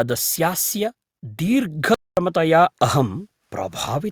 उत्पादस्यास्य दीर्घक्षमतया अहं प्रभावितः